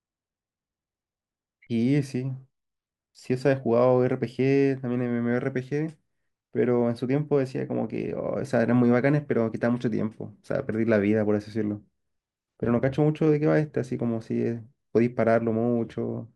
Y sí, sí, esa he jugado RPG, también MMORPG, pero en su tiempo decía como que oh, esas eran muy bacanas, pero quitaba mucho tiempo, o sea, perdí la vida, por así decirlo. Pero no cacho mucho de qué va este, así como si es- podéis pararlo mucho,